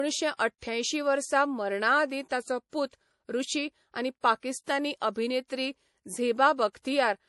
एकुणशे अठ्ठ्यांयशीं वर्सा मरणा आदीं ताचो पूत ऋषि आनी पाकिस्तानी अभिनेत्री झेबा बख्तियार